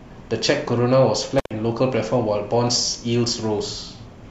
the Czech Koruna was flat in local platform while Bond yields rose